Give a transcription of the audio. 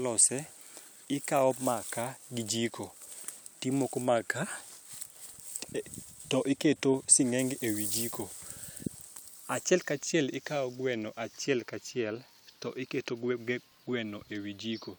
lose ,ikawo maka gi jiko timoko maka tiketo singenge ewi jiko, achiel ka chiel ikwao gweno achiel kachiel tiketo gweno ewi jiko